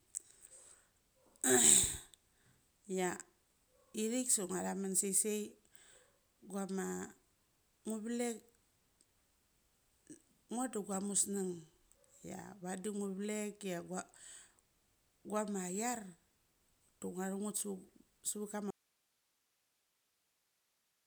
ia ithik sa nguathamun sai sai guma nguvlek ngo da ga musnug ia vadi ngo vlekia gua, gua ma iar, du nguathu nget sevek kama